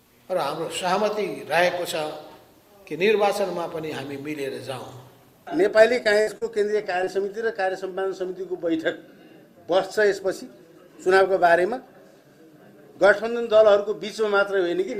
र हाम्रो सहमति रहेको छ कि निर्वाचनमा पनि हामी मिलेर जाउँ नेपाली काङ्ग्रेसको केन्द्रीय कार्य समिति र कार्य सम्पादन समितिको बैठक बस्छ यसपछि चुनावको बारेमा गठबन्धन दलहरूको बिचमा मात्रै होइन कि